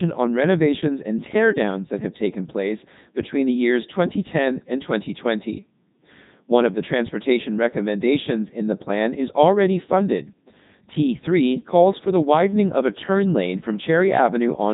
on renovations and teardowns that have taken place between the years 2010 and 2020. One of the transportation recommendations in the plan is already funded T3 calls for the widening of a turn lane from Cherry Avenue